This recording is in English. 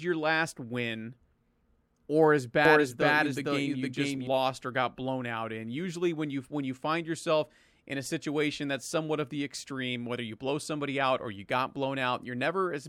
your last win or as bad as the the game you just lost or got blown out in. Usually when you when you find yourself in a situation that's somewhat of the extreme, whether you blow somebody out or you got blown out, you're never as